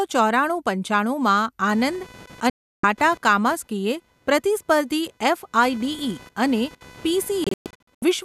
ચોરાણું પંચાણુંમાં, આનંદ ગાટા કામસ્કીએ પ્રતિસ્પર્ધી એફઆઇડીઈ અને પીસીએ વિશ્વ